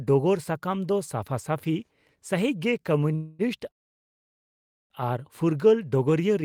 ᱰᱚᱜᱚᱨ ᱥᱟᱠᱟᱢ ᱫᱚ ᱥᱟᱯᱷᱟᱼᱥᱟᱹᱯᱷᱤ ᱥᱟᱹᱦᱤᱡ ᱜᱮ ᱠᱚᱢᱤᱭᱩᱱᱤᱥᱴ ᱟᱨ ᱯᱷᱩᱨᱜᱟᱹᱞ ᱰᱚᱜᱚᱨᱤᱭᱟᱹ